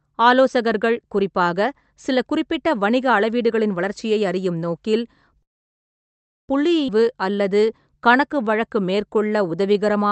ஆலோசகர்கள் குறிப்பாக, சில குறிப்பிட்ட வணிக அளவீடுகளின் வளர்ச்சியை அறியும் நோக்கில் புள்ளியியல் அல்லது கணக்குவழக்கு மேற்கொள்ள உதவிகரமாக